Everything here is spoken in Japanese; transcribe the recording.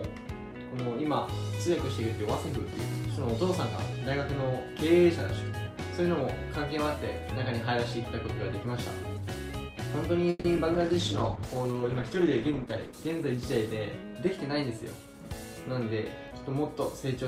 の今通訳してくれてうワセフっていうそのお父さんが大学の経営者らしくそういうのも関係もあって中に入らせていただくことができました本当にバングラデシュの行動を今一人で現在現在時代でできてないんですよなのでちょっともっと成長